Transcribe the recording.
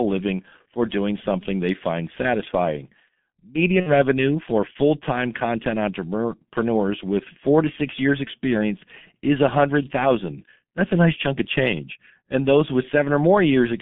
living for doing something they find satisfying. Median revenue for full time content entrepreneurs with four to six years experience is a hundred thousand. That's a nice chunk of change. And those with seven or more years